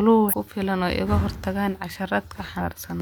Xooluhu ku filan oo ay kaga hortagaan xasharaadka xanbaarsan.